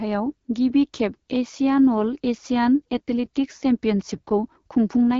मयथाइयाव, गिबि खेब एशियान अल एसियान एथलेटिक्स चैम्पियनसिपखौ खुंफुंनाय